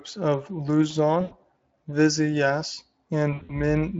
of Luzon, Visayas, and